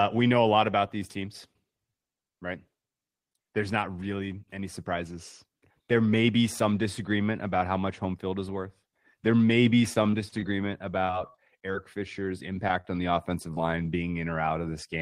we know a lot about these teams, right? There's not really any surprises. There may be some disagreement about how much home field is worth. There may be some disagreement about Eric Fisher's impact on the offensive line being in or out of this